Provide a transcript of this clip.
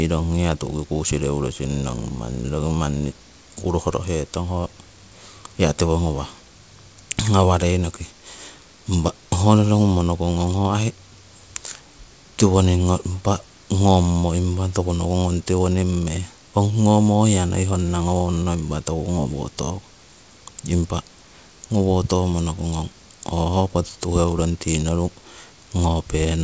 komirong, hiya tu'ki kusireu rongi manni roki kurohoro hetong ho hiya tiwongawah ngawareinoki. Impa ho rorongumo nokongong ho ai tiwoningo impa ngomo impa toku meng, ngomo ho hiya noi honna meng ngongno toku ngowotonno, impa ngowotomo nohungong ooh ho poti tuherong tii noru ngopenong